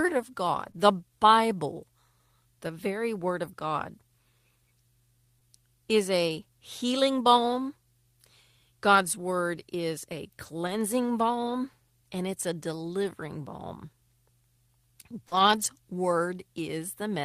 of God, the Bible, the very Word of God, is a healing balm. God's Word is a cleansing balm, and it's a delivering balm. God's Word is the